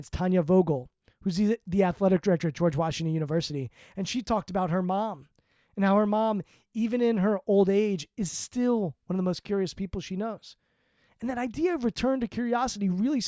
Tanya Vogel, who's the athletic director at George Washington University. And she talked about her mom and how her mom, even in her old age, is still one of the most curious people she knows. And that idea of return to curiosity really